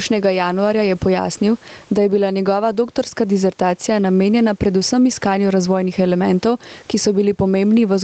letošnjega januarja je pojasnil, da je bila njegova doktorska disertacija namenjena predvsem iskanju razvojnih elementov, ki so bili pomembni v